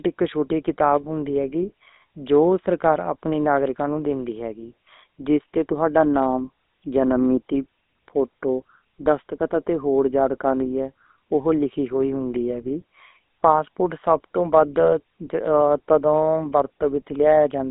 اک چھوٹی کتاب ہوندی اے جو سرکار اپنے ناگرکاں نوں دین دی اے۔ جس تے تہانڈا ناں، جنم دی تریخ، فوٹو، دستخط تے ہور جانکاری اوہ لکھی ہوئی ہوندی اے۔ پاسپورٹ سب توں بعد تدّاں ورتوں دے وچ لے آ جاندا